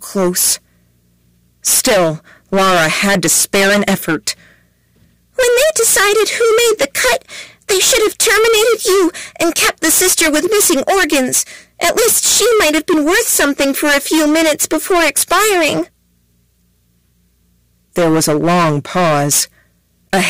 close. Still, Lara had to spare an effort. When they decided who made the cut, they should have terminated you and kept the sister with missing organs. At least she might have been worth something for a few minutes before expiring. There was a long pause. A